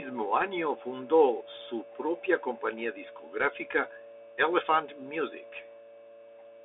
mismo año fundó su propia compañía discográfica Elephant Music.